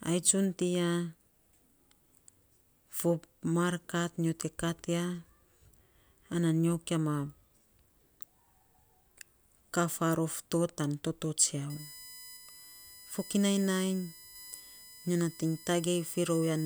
ana nyo kia ma kaa faarof to tona tsiau. Fokinai nainy, fokinai nainy nyo nat iny tagei fi rou ya